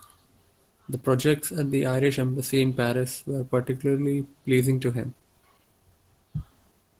The projects at the Irish Embassy in Paris were particularly pleasing to him.